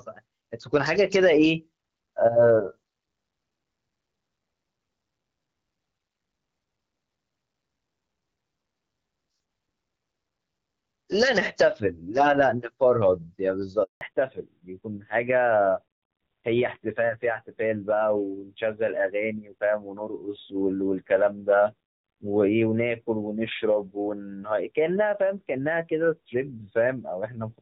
صحراء تكون حاجه كده ايه آه لا نحتفل لا لا نفرهد يعني بالظبط نحتفل يكون حاجة هي احتفال في احتفال بقى ونشغل اغاني وفاهم ونرقص وال- والكلام ده وايه وناكل ونشرب ونه... كانها فاهم كانها كده تريب فاهم او احنا